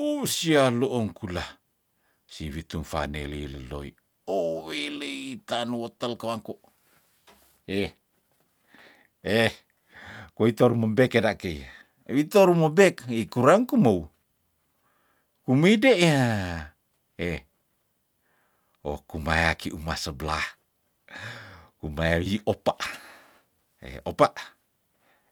uh sialoong kula si witung vaneli leloi owelei tanuotel kawangko eh eh eh koitu rumembek kerakei wito rumebek ikurang kumou kumiy de yah eh okumaya ki uma seblah kumaya wi opa eh opa